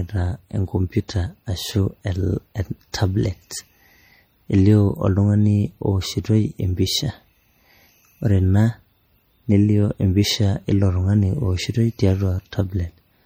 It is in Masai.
en computer ashu en tablet elio owoshitoi empisha ore ena nelio empisha ilo tung'ani owoshitoi tiatua tablet